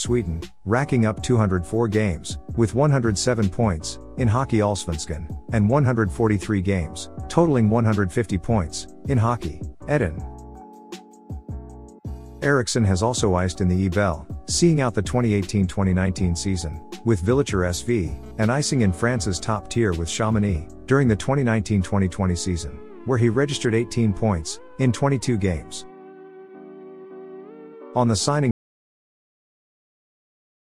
Sweden, racking up 204 games, with 107 points, in Hockey Allsvenskan, and 143 games, totaling 150 points, in Hockey, Eden. Eriksson has also iced in the EBL, seeing out the 2018-2019 season, with Villacher SV, and icing in France's top tier with Chamonix, during the 2019-2020 season, where he registered 18 points, in 22 games. On the signing Coolin